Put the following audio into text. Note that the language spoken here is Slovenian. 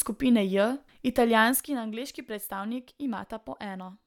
skupine J, italijanski in angleški predstavnik imata po eno.